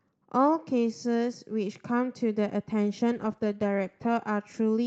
all cases which come to the attention of the director are truly